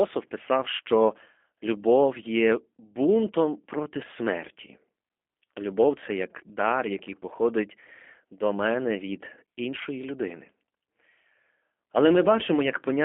писав, що любов є бунтом проти смерті. Любов це як дар, який походить до мене від іншої людини. Але ми бачимо, як